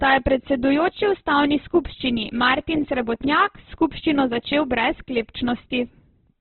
da je predsedujoči ustanovni skupščini Martin Srebotnjak skupščino začel brez sklepčnosti.